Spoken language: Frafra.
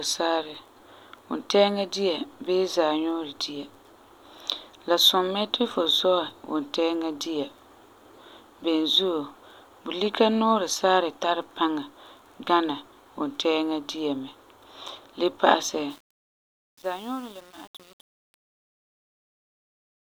saarɛ, wuntɛɛŋa dia bii zaanuurɛ dia, la sum mɛ ti fu zɔɛ wuntɛɛŋa dia. Beni zuo, bulika nuurɛ saarɛ tari paŋa gana wuntɛɛŋa dia mɛ. Le pa'asɛ, zaanuurɛ n le ma'ɛ ti fu yeti fu di dee ga'arɛ me